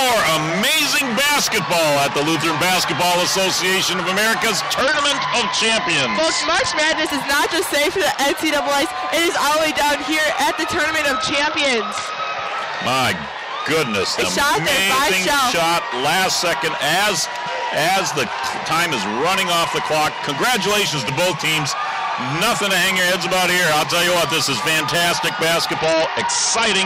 more amazing basketball at the Lutheran Basketball Association of America's Tournament of Champions. Well, March Madness is not just safe for the NCAAs, it is all the way down here at the Tournament of Champions. My goodness, the shot amazing shot last second as, as the time is running off the clock. Congratulations to both teams. Nothing to hang your heads about here. I'll tell you what, this is fantastic basketball, exciting